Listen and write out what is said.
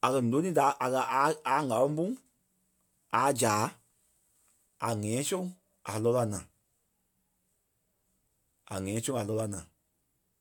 A kɛ̀ nônii da a kɛ̀ a- a- ŋ̀áloŋ pú, a zaa, a ǹyɛ̃́ɛ soŋ a lɔ́ la naa. A ǹyɛ̃́ɛ soŋ a lɔ́ la naa